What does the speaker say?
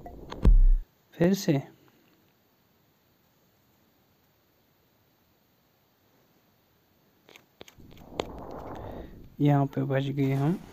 फिर से यहाँ पे बच गए हम